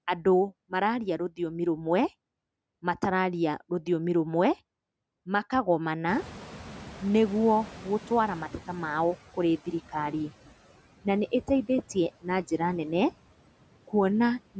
andũ mararia rũthiomi rũmwe, matararia rũthiomi rũmwe, makagomana nĩgwo gũtwara mateta mao kũrĩ thirikari. Na nĩ ĩteithĩtie na njĩra nene kwona